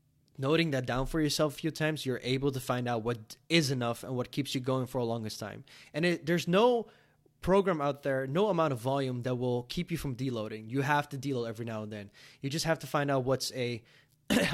noting that down for yourself a few times, you're able to find out what is enough and what keeps you going for a longest time. And it, there's no program out there, no amount of volume that will keep you from deloading. You have to deload every now and then. You just have to find out what's a healthy